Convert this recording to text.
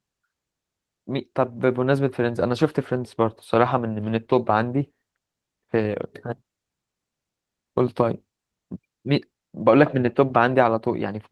مي... طب بمناسبة فريندز أنا شفت فريندز برضه صراحة من من التوب عندي في أول تايم مين بقول لك من التوب عندي على طول يعني في